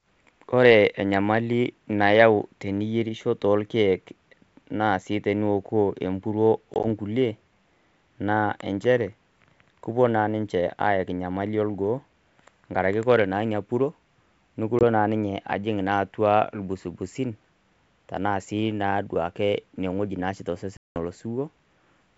Ore enyamali nayau teniyierisho toolkek, naa sii teniwokuo empuruo, o nkulie naa inchere, kepuo naa ninche aaki enyamali olgoo, enkaraki ore naa ina puruo, nekilo naa ajing' naa ninye atua iilgusigusin, tanaa sii duo ake tosesen etotiwuo,